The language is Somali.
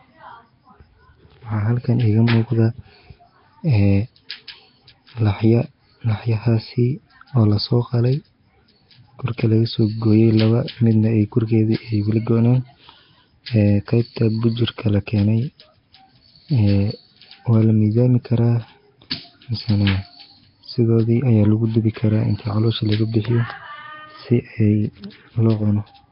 Waxaa halkan iiga muuqda laxya lasoo qale on my kurka laga soo gooye qeebta bujurka ayaa la keene waa la mizaami karaa ama sidooda ayaa lagu dubi karaa si loo cuno.